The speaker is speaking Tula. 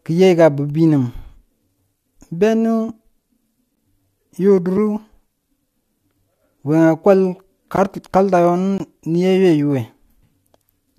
ki yaika bibuni beni yo diru wenga a kwal kaltayonu niyayayu we